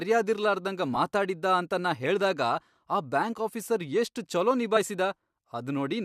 ಮರ್ಯಾದಿರ್ಲಾರ್ದಂಗ ಮಾತಾಡಿದ್ದಾ ಅಂತ ನಾ ಹೇಳ್ದಾಗ ಆ ಬ್ಯಾಂಕ್ ಆಫೀಸರ್ ಎಷ್ಟ್ ಛೊಲೋ ನಿಭಾಯ್ಸಿದ ಅದ್ ನೋಡಿ